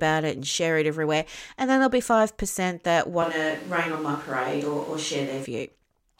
about it and share it everywhere. And then there'll be 5% that want to rain on my parade or, or share their view.